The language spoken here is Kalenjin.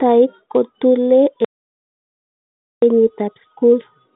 tai kotule kenyitab skul